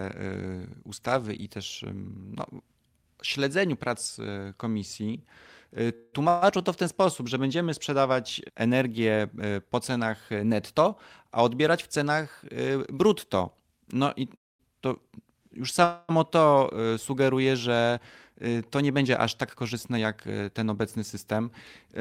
y, ustawy i też no, śledzeniu prac komisji Y, tłumaczą to w ten sposób, że będziemy sprzedawać energię y, po cenach y, netto, a odbierać w cenach brutto. No i to już samo to sugeruje, że to nie będzie aż tak korzystne jak ten obecny system.